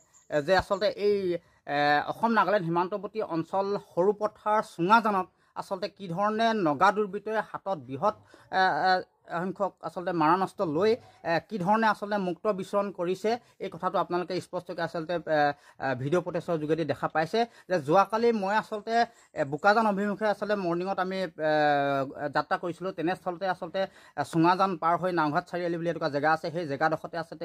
যে আচলতে এই অসম নাগালেণ্ড সীমান্তৱৰ্তী অঞ্চল সৰুপথাৰ চুঙাজানত আচলতে কি ধৰণে নগা দুৰ্বৃত্তই হাতত বৃহৎ সংখ্যক আচলতে মাৰণাস্ত্ৰ লৈ কি ধৰণে আচলতে মুক্ত বিচৰণ কৰিছে এই কথাটো আপোনালোকে স্পষ্টকৈ আচলতে ভিডিঅ' ফুটেজৰ যোগেদি দেখা পাইছে যে যোৱাকালি মই আচলতে বোকাজান অভিমুখে আচলতে মৰ্ণিঙত আমি যাত্ৰা কৰিছিলোঁ তেনেস্থলতে আচলতে চুঙাজান পাৰ হৈ নাওঘাট চাৰিআলি বুলি এটুকুৰা জেগা আছে সেই জেগাডোখৰতে আচলতে